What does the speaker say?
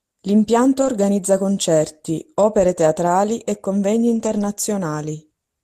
L'impianto organizza concerti, opere teatrali e convegni internazionali.